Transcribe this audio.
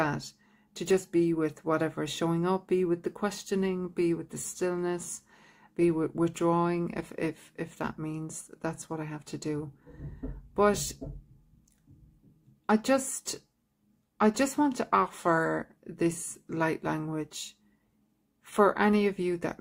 that to just be with whatever is showing up, be with the questioning, be with the stillness, be with withdrawing if if if that means that's what I have to do. But I just I just want to offer this light language for any of you that